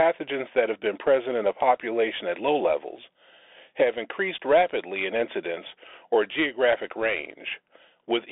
pathogens that have been present in a population at low levels have increased rapidly in incidence or geographic range, with